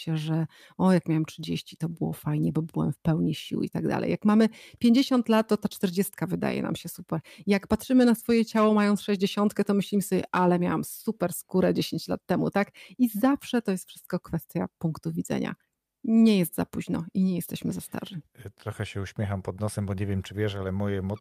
się, że o, jak miałem 30, to było fajnie, bo byłem w pełni sił i tak dalej. Jak mamy 50 lat, to ta 40 wydaje nam się super. Jak patrzymy na swoje ciało mając 60, to myślimy sobie, ale miałam super skórę 10 lat temu, tak? I zawsze to jest wszystko kwestia punktu widzenia nie jest za późno i nie jesteśmy za starzy. E, trochę się uśmiecham pod nosem, bo nie wiem, czy wiesz, ale moje motto,